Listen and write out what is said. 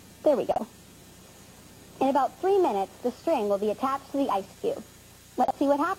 There we go. In about three minutes, the string will be attached to the ice cube. Let's see what